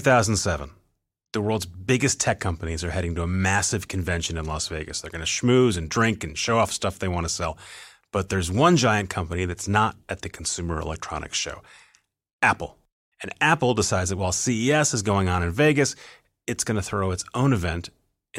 2007. The world's biggest tech companies are heading to a massive convention in Las Vegas. They're going to schmooze and drink and show off stuff they want to sell. But there's one giant company that's not at the Consumer Electronics Show Apple. And Apple decides that while CES is going on in Vegas, it's going to throw its own event